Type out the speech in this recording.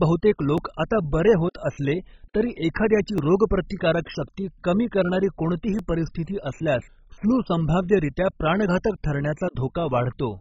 बहुतेक लोक आता बरे होत असले तरी, एखाद्याची रोगप्रतिकारक शक्ती कमी करणारी कोणतीही परिस्थिती असल्यास फ्लू संभाव्यरीत्या प्राणघातक ठरण्याचा धोका वाढतो.